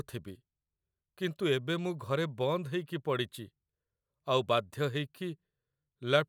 ପଢ଼ୁଥିବି, କିନ୍ତୁ ଏବେ ମୁଁ ଘରେ ବନ୍ଦ ହେଇକି ପଡ଼ିଚି ଆଉ ବାଧ୍ୟ ହେଇକି